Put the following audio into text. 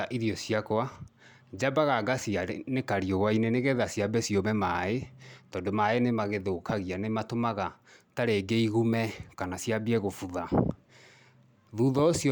irio ciakwa, njambaga ngacianĩka riũa-inĩ nĩgetha ciambe ciũme maĩ, tondũ maĩ nĩ magĩthũkagia, nĩ matũmaga tarĩngĩ igume kana ciambie gũbutha. Thutha ũcio